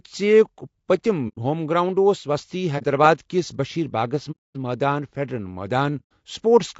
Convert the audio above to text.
H C A ہُک پٔتِم home ground اوس وسطی حیدرآباد کِس بشیر باغس مٲدان فیڑن مٲدان اسپورٹس